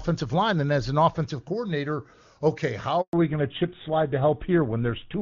offensive line and as an offensive coordinator, okay, how we going to chip slide to help here when there's two